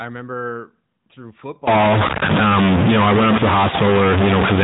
remember through football, um, you know, I went up to the hospital where you know because